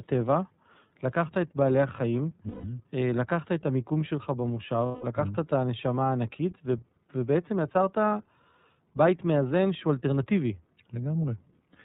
הטבע, לקחת את בעלי החיים, mm-hmm. לקחת את המיקום שלך במושב, לקחת mm-hmm. את הנשמה הענקית, ו, ובעצם יצרת בית מאזן שהוא אלטרנטיבי. לגמרי.